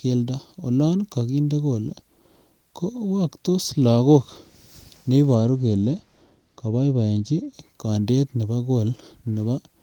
keldo olon kokinde goal ko woktos logok ne iboru kelee koboiboeji kondeet nebo goal nebo